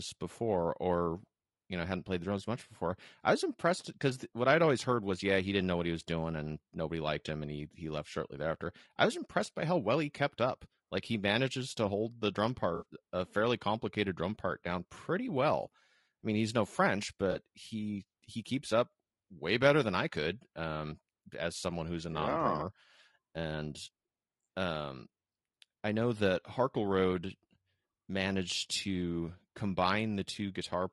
before or you know hadn't played the drums much before i was impressed because th- what i'd always heard was yeah he didn't know what he was doing and nobody liked him and he he left shortly thereafter i was impressed by how well he kept up like he manages to hold the drum part a fairly complicated drum part down pretty well i mean he's no french but he he keeps up way better than i could um as someone who's a non-drummer yeah. and um i know that harkleroad managed to combine the two guitar